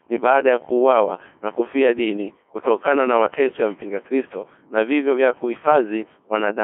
ni baada ya kuuawa na kufia dini kutokana na mateso ya mpinga kristo na vivyo vya kuhifadhi wanadamu